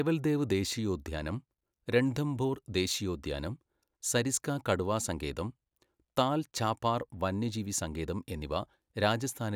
കേവൽദേവ് ദേശീയോദ്യാനം, രൺഥംഭോർ ദേശീയോദ്യാനം, സരിസ്ക കടുവാസങ്കേതം, താൽ ഛാപാർ വന്യജീവി സങ്കേതം എന്നിവ രാജസ്ഥാനിലെ